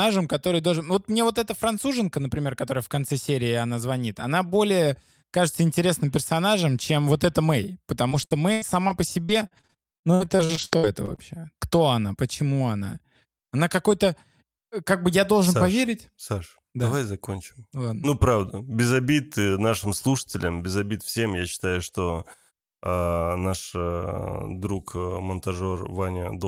который должен... Вот мне вот эта француженка, например, которая в конце серии она звонит, она более кажется интересным персонажем, чем вот эта Мэй. Потому что Мэй сама по себе... Ну это же что это вообще? Кто она? Почему она? Она какой-то... Как бы я должен Саш, поверить... Саш, да. давай закончим. Ладно. Ну правда, без обид э, нашим слушателям, без обид всем, я считаю, что а наш э, друг э, монтажер Ваня